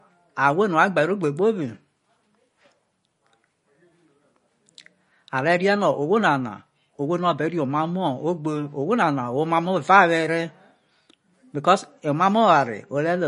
ahwo no a gbe ro ogbe kpobi a re rie no owho nana owho obe ria omamo ogbe owho nana owo omamo evawere because emo mo oware o re lelie